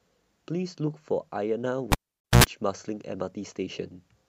Please Look For Ayanna when REACH Marsiling M R T Station